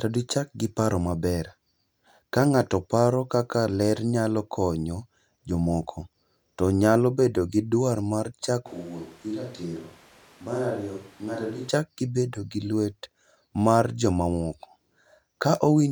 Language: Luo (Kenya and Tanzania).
dichak gi paro maber. Ka ng'ato paro kaka ler nyalo konyo jomoko, to nyalo bedo gi dwar mar chako wuoth gi ratiro. Mar ariyo, ng'ato dichak bet gi lwet mar jomamoko, ka owinjo